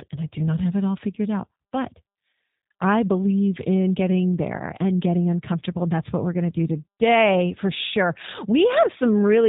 and I do not have it all figured out, but I believe in getting there and getting uncomfortable. And that's what we're going to do today for sure. We have some really